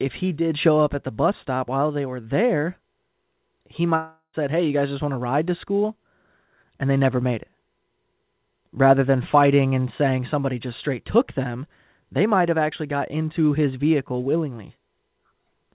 if he did show up at the bus stop while they were there, he might said, Hey, you guys just want to ride to school? And they never made it rather than fighting and saying somebody just straight took them, they might have actually got into his vehicle willingly